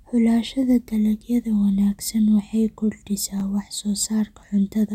Xulashada dalagyada wanaagsan waxay kordhisaa wax soo saarka cuntada.